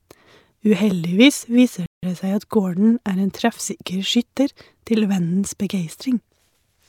Uheldigvis viser det seg at Gordon er en treffsikker skytter, til vennens begeistring.